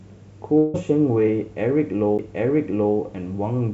Kouo Shang Wei Eric Low and Wang